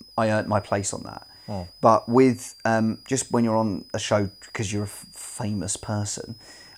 I earned my place on that. Oh. But with um, just when you're on a show because you're a f- famous person,